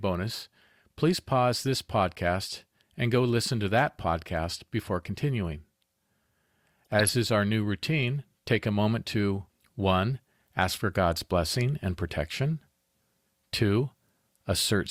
bonus, please pause this podcast and go listen to that podcast before continuing. As is our new routine, take a moment to 1. Ask for God's blessing and protection, 2 assert